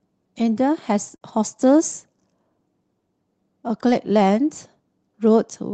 Adler has Hostels Auckland Road